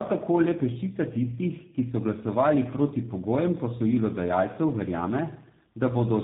tako le peščica tistih, ki so glasovali proti pogojem posojilodajalcev verjame, da bodo